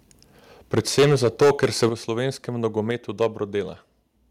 Predvsem zato, ker se v slovenskem nogometu dobro dela!